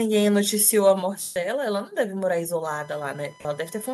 ninguém noticiou a morte dela. Ela não deve morar isolada lá, né? Ela deve ter